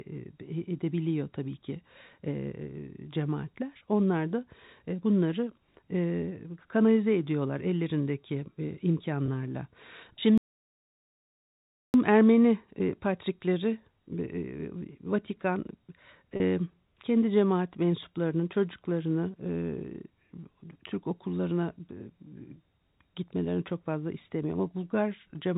edebiliyor tabii ki cemaatler. Onlar da bunları e, kanalize ediyorlar ellerindeki e, imkanlarla. Şimdi Rum Ermeni e, patrikleri Vatikan kendi cemaat mensuplarının çocuklarını Türk okullarına gitmelerini çok fazla istemiyor ama Bulgar